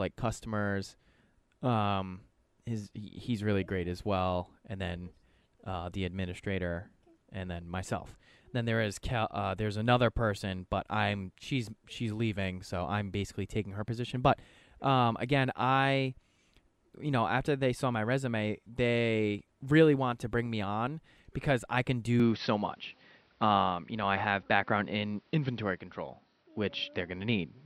like customers. Um, his, he's really great as well. And then uh, the administrator and then myself. Then there is Cal, uh, there's another person, but I'm she's she's leaving, so I'm basically taking her position. But um, again, I you know after they saw my resume, they really want to bring me on because I can do so much. Um, you know, I have background in inventory control, which they're gonna need